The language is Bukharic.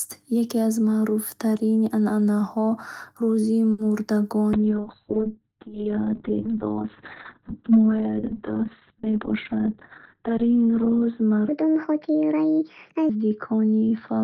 Яке аз маъруфтарин анъанаҳо ― «Рӯзи мурдагон» ё худ «Диа де лос Муэртос» мебошад. Дар ин рӯз мардум хотираи наздикони